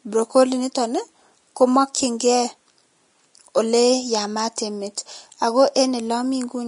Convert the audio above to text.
brocolli] nitokni komakchinkei ole yaamat emet ako ale mi nguni